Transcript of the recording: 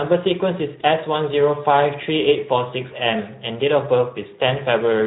number sequence is S one zero five three eight four six M and date of birth is ten February